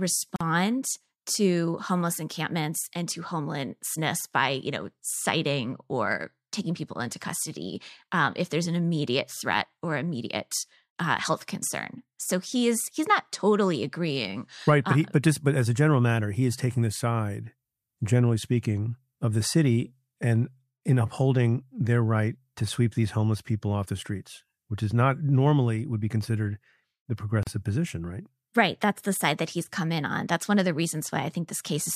respond to homeless encampments and to homelessness by, you know, citing or taking people into custody um, if there's an immediate threat or immediate uh, health concern. So he is he's not totally agreeing, right? But he, um, but just but as a general matter, he is taking the side, generally speaking, of the city and in upholding their right to sweep these homeless people off the streets, which is not normally would be considered the progressive position, right? Right. That's the side that he's come in on. That's one of the reasons why I think this case is